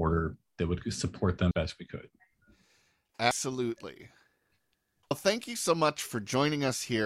order that would support them best we could. Absolutely. thank you so much for joining us here.